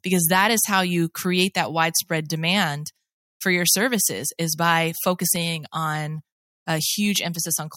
because that is how you create that widespread demand for your services is by focusing on a huge emphasis on